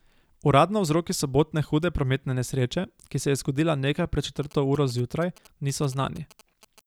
Uradno vzroki sobotne hude prometne nesreče, ki se je zgodila nekaj pred četrto uro zjutraj, niso znani.